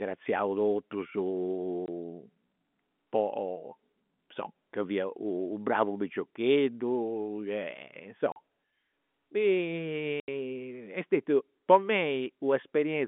ringraziau totus po, insoma, ca fia u' bravu piciocheddu, che insoma. Est stetia po mei u' esperienzia